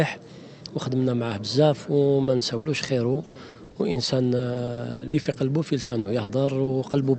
وخدمنا معاه بزاف وما نساولوش خيره وانسان آه، اللي في قلبه في لسانه يهضر وقلبه